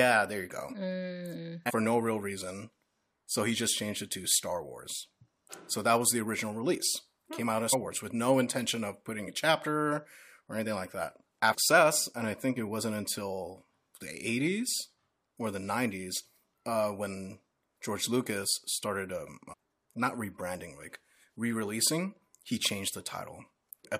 Yeah, there you go. Mm. for no real reason. So he just changed it to Star Wars. So that was the original release. Came out as Wars with no intention of putting a chapter or anything like that. After success, and I think it wasn't until the 80s or the 90s uh, when George Lucas started um, not rebranding, like re releasing, he changed the title